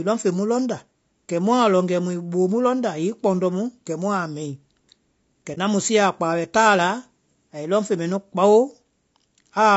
lɔŋfeŋ mu lɔŋ nda, kɛ muã lɔŋ wɛ muĩ bóó mu lɔŋ nda, hińi kpɔndɔ mu, kɛ muã mɛi. Kɛ na musuɛ a kpáa wa taa la, ai lɔŋfeŋ mɛnu kpao, aa